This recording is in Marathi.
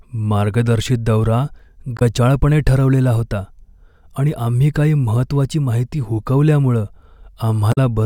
मार्गदर्शित दौरा गचाळपणे ठरवलेला होता आणि आम्ही काही महत्त्वाची माहिती हुकवल्यामुळं आम्हाला